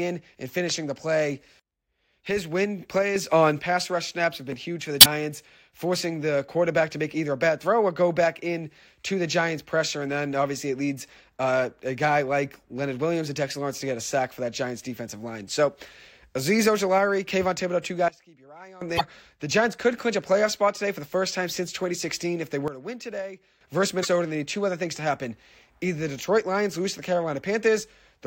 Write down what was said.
in and finishing the play. His win plays on pass rush snaps have been huge for the Giants, forcing the quarterback to make either a bad throw or go back in to the Giants' pressure. And then obviously it leads uh, a guy like Leonard Williams and Dexter Lawrence to get a sack for that Giants defensive line. So Azeez Ojulari, Kayvon Thibodeaux, two guys to keep your eye on there. The Giants could clinch a playoff spot today for the first time since 2016 if they were to win today versus Minnesota. They need two other things to happen. Either the Detroit Lions lose to the Carolina Panthers the